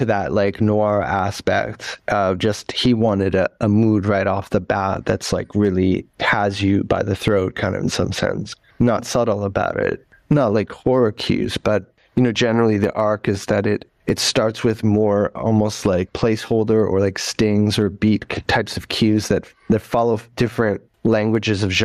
that like noir aspect of just he wanted a, a mood right off the bat that's like really has you by the throat, kind of in some sense. Not subtle about it, not like horror cues, but you know, generally the arc is that it it starts with more almost like placeholder or like stings or beat types of cues that that follow different languages of